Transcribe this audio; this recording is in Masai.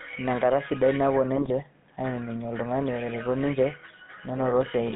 ina enkata e siadi naapuo ninje aaningie toltungani otareto ninje menoto isiatin